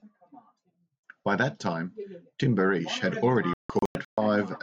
By that time, Timbiriche had already recorded five